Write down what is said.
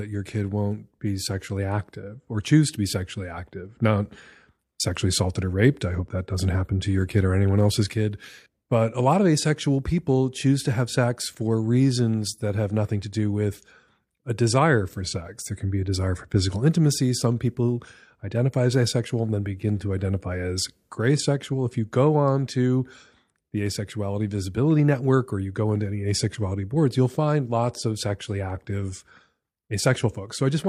that your kid won't be sexually active or choose to be sexually active. Not sexually assaulted or raped. I hope that doesn't happen to your kid or anyone else's kid. But a lot of asexual people choose to have sex for reasons that have nothing to do with a desire for sex. There can be a desire for physical intimacy. Some people identify as asexual and then begin to identify as gray sexual. If you go on to the Asexuality Visibility Network or you go into any asexuality boards, you'll find lots of sexually active asexual folks. So I just